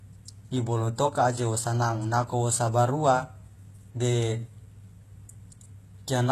ibolotoka aje wo sanang nako wo sabar uwa de